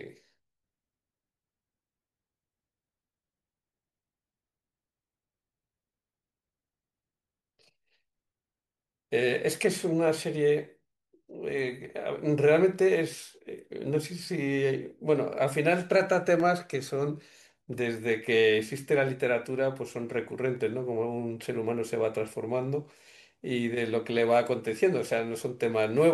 Eh, es que es una serie, eh, realmente es, eh, no sé si, bueno, al final trata temas que son, desde que existe la literatura, pues son recurrentes, ¿no? Como un ser humano se va transformando y de lo que le va aconteciendo. O sea, no son temas nuevos,